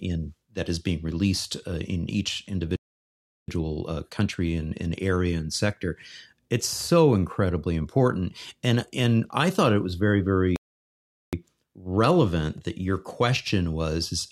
in that is being released uh, in each individual uh, country and, and, area and sector. It's so incredibly important, and and I thought it was very very relevant that your question was is